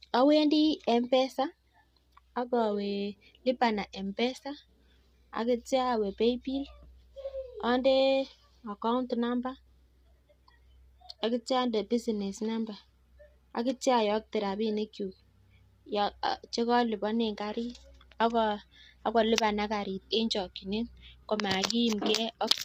Awendi M-Pesa ak awe lipa na M-Pesa ak kityo awe paybill ande account number ak kityo onde business number ak kityo oyokte rabinikyuk che koliponen karit ak kolipanak karit en chokinet komakiimge ak